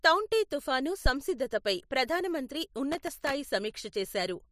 తౌఁటే తుపాను సంసిద్ధతపై ప్రధానమంత్రి ఉన్నతస్థాయి సమీక్ష చేసారు.